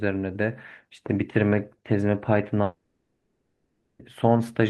üzerine de işte bitirme tezimi Python son